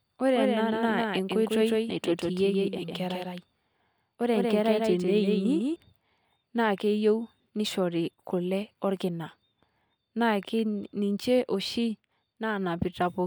Ore ena naa enkotoi naitotieki enkerai. Ore nkerai tenewuuni naa keiyeu neishorii kule o lkinaa. Naa ninchee shii naanapita